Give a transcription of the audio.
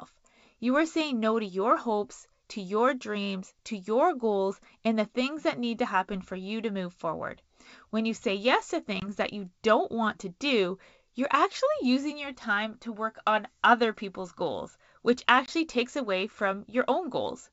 You are saying no to your hopes, to your dreams, to your goals, and the things that need to happen for you to move forward. When you say yes to things that you don't want to do, you're actually using your time to work on other people's goals, which actually takes away from your own goals.